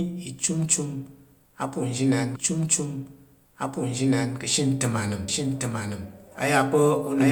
ichenme chum a pouthinum keshi utim anim a ya pa̱ unəm